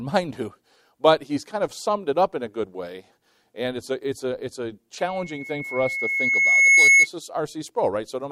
mine do. But he's kind of summed it up in a good way. And it's a, it's, a, it's a challenging thing for us to think about. Of course, this is R.C. Sproul, right? So no